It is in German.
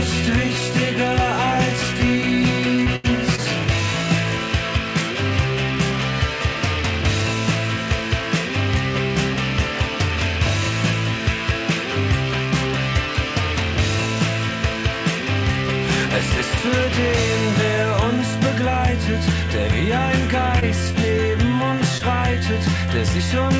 wichtiger als dies. Es ist für den, der uns begleitet, der wie ein Geist neben uns schreitet, der sich uns